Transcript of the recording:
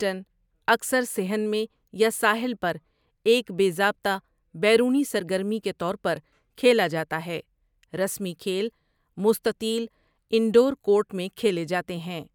اکثر صحن میں یا ساحل پر ایک بے ضابطہ بیرونی سرگرمی کے طور پر کھیلا جاتا ہے، رسمی کھیل مستطیل انڈور کورٹ میں کھیلے جاتے ہیں۔